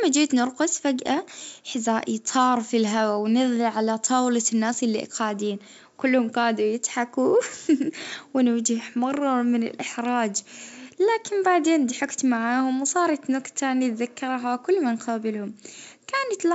بديت نغني بصوت عالي الكل اه ضحكوا عليا وحتى